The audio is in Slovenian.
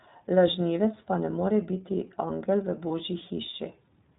Lažnivec pa ne more biti angel v božji hiši.